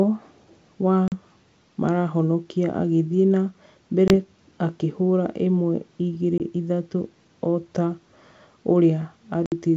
wa marahonokia agĩthiĩ na mbere akihura ĩmwe igĩrĩ ithatũ o ta ũrĩa arutĩtwo